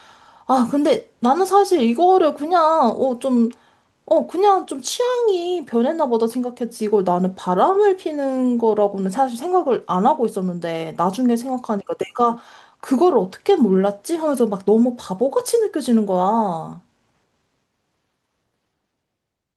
아, 근데 나는 사실 이거를 그냥, 어, 좀 어, 그냥 좀 취향이 변했나 보다 생각했지. 이걸 나는 바람을 피는 거라고는 사실 생각을 안 하고 있었는데, 나중에 생각하니까 내가 그걸 어떻게 몰랐지? 하면서 막 너무 바보같이 느껴지는 거야.